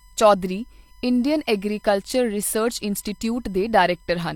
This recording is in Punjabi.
Chaudhary, Indian agricultural research institute ਦੇ ਡਾਇਰੈਕਟਰ ਹਨ।